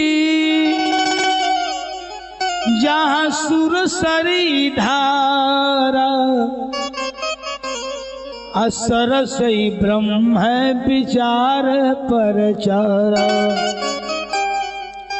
जहाँ सुर सरी धारा असर से ब्रह्म है विचार पर चारा